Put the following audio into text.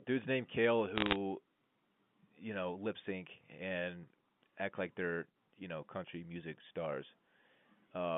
dudes named Kale who, you know, lip sync and act like they're you know country music stars. Um,